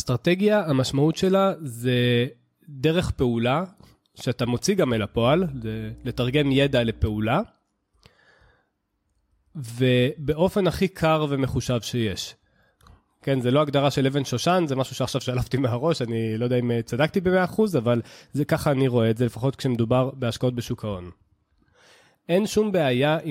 אסטרטגיה, המשמעות שלה זה דרך פעולה שאתה מוציא גם אל הפועל, לתרגם ידע לפעולה, ובאופן הכי קר ומחושב שיש. כן, זה לא הגדרה של אבן שושן, זה משהו שעכשיו שלפתי מהראש, אני לא יודע אם אה, צדקתי ב-100%, אבל זה ככה אני רואה את זה, לפחות כשמדובר בהשקעות בשוק ההון. אין שום בעיה